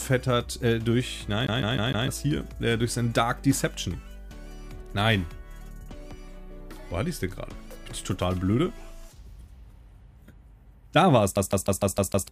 anfettert, äh, durch, nein, es hier? Äh, durch sein Dark Deception. Nein. Wo hatte ich es denn gerade? Bin ich total blöde? Da war es